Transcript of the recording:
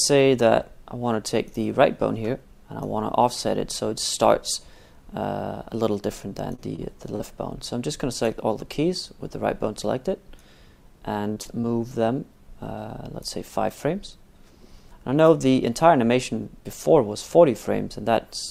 say that I want to take the right bone here and I want to offset it so it starts uh, a little different than the, the left bone. So I'm just going to select all the keys with the right bone selected and move them, uh, let's say 5 frames. I know the entire animation before was 40 frames and that's